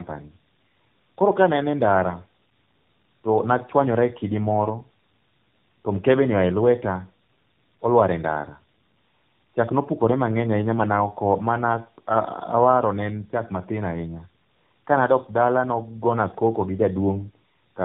company. Koro kane an e ndara, to nachwanyora e kidi moro to mkebeni oa e lweta ,olwar e ndara. Chak nopukore mang'eny ahinya manawaro ne en chak mathin ahinya. Kanadok dala nogona koko gi jaduong'